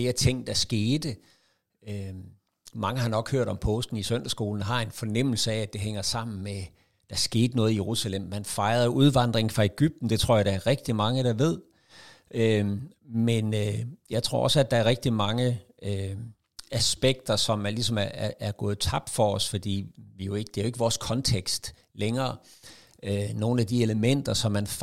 flere ting, der skete. Øhm, mange har nok hørt om påsken i søndagsskolen, har en fornemmelse af, at det hænger sammen med, der skete noget i Jerusalem. Man fejrede udvandring fra Ægypten, det tror jeg, der er rigtig mange, der ved. Øhm, men øh, jeg tror også, at der er rigtig mange øh, aspekter, som er, ligesom er, er, er gået tabt for os, fordi vi jo ikke, det er jo ikke vores kontekst længere øh, nogle af de elementer, som man